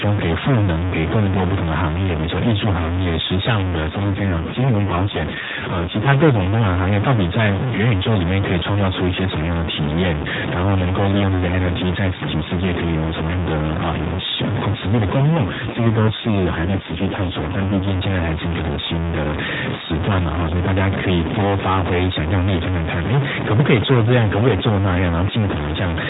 望可以赋能给更多不同的行业，比如说艺术行业、时尚的，甚至现在有金融保险，呃，其他各种各样的行业，到底在元宇宙里面可以创造出一些什么样的体验，然后能够利用这些 NFT 在实体世界可以有什么样的啊，想、够实际的功用，这些都是还在持续探索。但毕竟现在还是一个很新的时段了哈，所以大家可以多发挥想象力，想想看，哎，可不可以做这样，可不可以做那样，然后尽可能像。